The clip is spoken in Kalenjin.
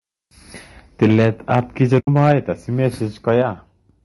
Tilet ap ke cheru moet asimesich koyaa.